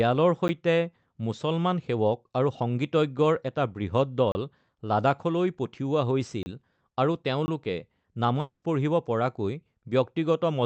গ্যালৰ সৈতে মুছলমান সেৱক আৰু সংগীতজ্ঞৰ এটা বৃহৎ দল লাডাখলৈ পঠিওৱা হৈছিল আৰু তেওঁলোকে নামাজ পঢ়িব পৰাকৈ ব্যক্তিগত